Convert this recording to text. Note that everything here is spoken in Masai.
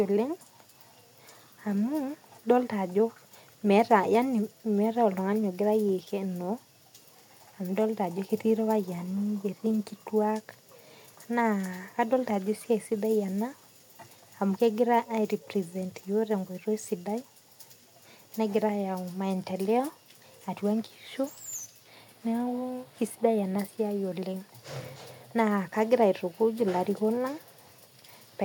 amu meeta oltungani ogirai aikenoo amu idolta ajo etii irpayiani etii nkituak na adolta ajo esiai sidai ena amu kehira ayau maendeleo atua nkishu neaku kesidai enasia oleng neaku kagira aitukuny ilarikok lang